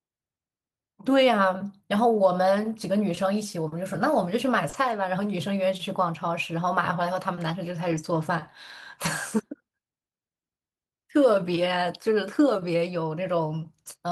对呀，然后我们几个女生一起，我们就说，那我们就去买菜吧。然后女生约去逛超市，然后买回来后，他们男生就开始做饭，特别就是特别有那种，